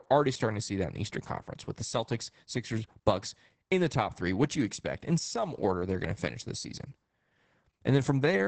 already starting to see that in the Eastern Conference with the Celtics, Sixers, Bucks in the top three, What you expect. In some order, they're going to finish this season. And then from there,